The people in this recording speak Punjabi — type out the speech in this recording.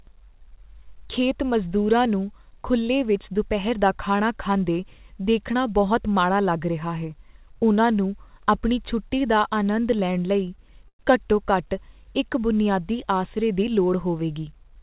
ਖੇਤ ਮਜ਼ਦੂਰਾਂ ਨੂੰ ਖੁੱਲ੍ਹੇ ਵਿੱਚ ਦੁਪਹਿਰ ਦਾ ਖਾਣਾ ਖਾਂਦੇ ਦੇਖਣਾ ਬਹੁਤ ਮਾੜਾ ਲੱਗ ਰਿਹਾ ਹੈ ਉਹਨਾਂ ਨੂੰ ਆਪਣੀ ਛੋਟੀ ਦਾ ਆਨੰਦ ਲੈਣ ਲਈ ਘੱਟੋ ਘੱਟ ਇੱਕ ਬੁਨਿਆਦੀ ਆਸਰੇ ਦੀ ਲੋੜ ਹੋਵੇਗੀ